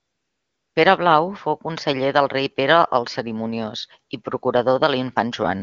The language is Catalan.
Pere Blau fou conseller del rei Pere el Cerimoniós i procurador de l'infant Joan.